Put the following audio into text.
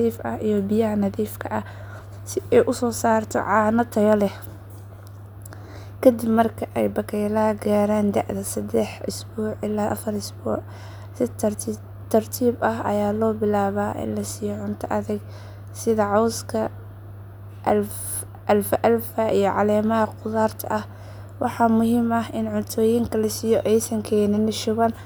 nadiif ah iyo biyaha nadiifka ah si ay u soo saarto caano tayo leh. Kadib marka ay bakaylaha gaaraan da’da saddex isbuuc ilaa afar isbuuc, si tartiib tartiib ah ayaa loo bilaabaa in la siiyo cunto adag sida cawska alfalfa iyo caleemaha qudaarta ah. Waxa muhiim ah in cuntooyinka la siiyo aysan keenin shuban